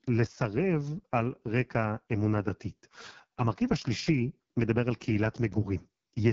לסרב על רקע אמונה דתית. המרכיב השלישי מדבר על קהילת מגורים,